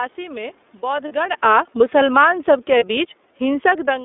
नवासीमे बौद्धगण आ मुसलमानसब के बीच हिंसक